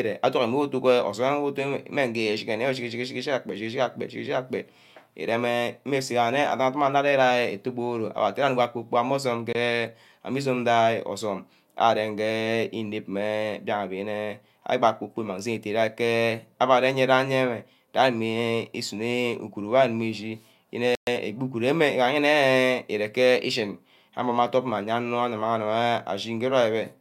îreathork wor îthock ke orsume íme iremene shishini akpet. shishini akpet îreme mmusu îgane adim adim'mme atho kporkoro abe atte ano kporkpork ame îsunnne dáí ôsume arem nge înep mme mbia՚abe ari kpor kpork îmag sene îje idack ke ari ísuno uguru wor ar̂i îdim îshe yene egbor uguru amme arear îdack ke íshín ame'mma adop mme aye onor amang mme ashi nge ìrom bae